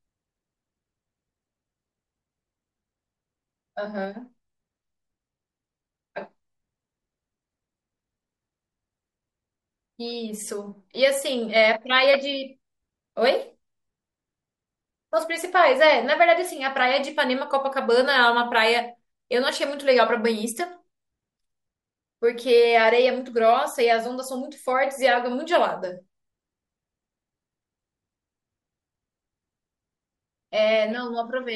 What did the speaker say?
Aham. Isso. E assim, é praia de. Oi? São Os principais, é. Na verdade, assim, a praia de Ipanema, Copacabana, ela é uma praia. Eu não achei muito legal para banhista, porque a areia é muito grossa e as ondas são muito fortes e a água é muito gelada. É, não, não